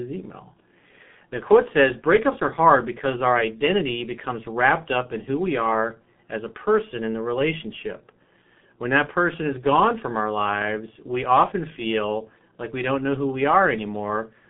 his email. The quote says Breakups are hard because our identity becomes wrapped up in who we are as a person in the relationship. When that person is gone from our lives, we often feel like we don't know who we are anymore